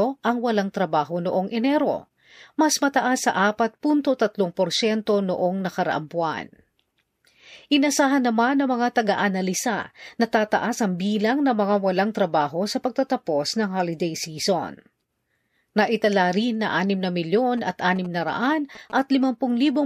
ang walang trabaho noong Enero, mas mataas sa 4.3% noong nakaraang buwan. Inasahan naman ng mga taga-analisa na tataas ang bilang ng mga walang trabaho sa pagtatapos ng holiday season. Naitala rin na 6 na milyon at 6 na raan at 50 libong